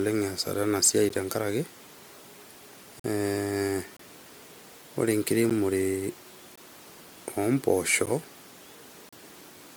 easata ena siai tenkaraki , ee ore enkiremore oomposho